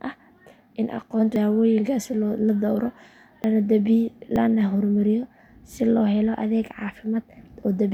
ah in aqoonta daawooyinkaasi la dhowro lana horumariyo si loo helo adeeg caafimaad oo dabiici